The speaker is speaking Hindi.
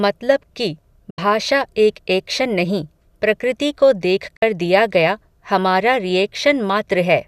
मतलब कि, भाषा एक एक्शन नहीं, प्रकृति को देखकर दिया गया, हमारा रिएक्शन मात्र है